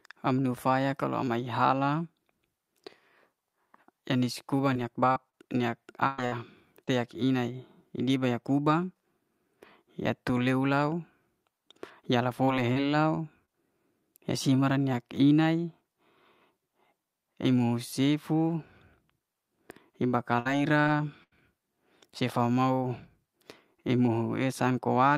Am'yo fala kelo mae- hala enis'kuba nyak bap ny'ak ayah teik in'nai di bey'a kuba yatu leu'lau yalu fole helau yasi mara niak i'nai imu sifu iba'kalai ra sefa mau imhu esayin